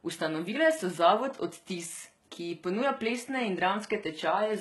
Ustanovile so zavod Odtiz, ki ponuja plesne in dramske tečaje